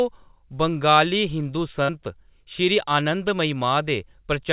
बंगाली हिंदू संत श्री आनंदमयी मां दे